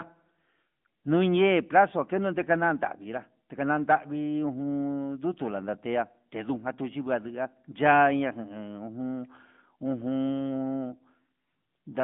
nunye keno nikanrada navinra kenunjun ndutu landatea kedunjan chindo ndi'a ya'a nania ujun ujun